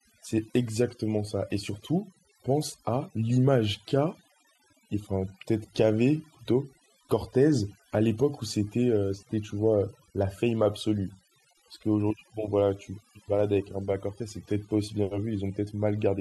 c'est exactement ça. Et surtout, pense à l'image qu'a et enfin peut-être Cavé plutôt, Cortez, à l'époque où c'était, euh, c'était, tu vois, euh, la fame absolue. Parce qu'aujourd'hui, bon voilà, tu, tu te balades avec un bas Cortez, c'est peut-être pas aussi bien vu, ils ont peut-être mal gardé